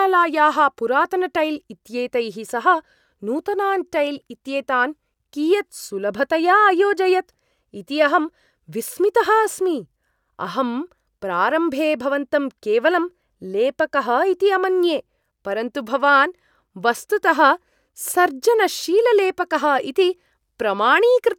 पाकशालायाः पुरातनटैल् इत्येतैः सह नूतनान् टैल् इत्येतान् कियत् सुलभतया अयोजयत् इति अहं विस्मितः अस्मि, अहं प्रारम्भे भवन्तं केवलं लेपकः इति अमन्ये, परन्तु भवान् वस्तुतः सर्जनशीललेपकः इति प्रमाणीकृतवान्।